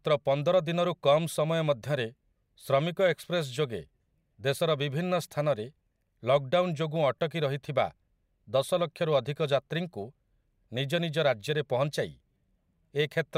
ପନ୍ଦର ଦିନରୁ କମ ସମୟ ମଧ୍ୟରେ ଶ୍ରମିକ ଏକ୍ସପ୍ରେସ୍‌ ଯୋଗେ ଦେଶର ବିଭିନ୍ନ ସ୍ଥାନରେ ଲକ୍‌ଡାଉନ୍‌ ଯୋଗୁଁ ଅଟକି ରହିଥିବା ଦଶଲକ୍ଷରୁ ଅଧିକ ଯାତ୍ରୀଙ୍କୁ ନିଜନିଜ ରାଜ୍ୟରେ ପହଞ୍ଚାଇ ଏକ୍ଷେତ୍ରରେ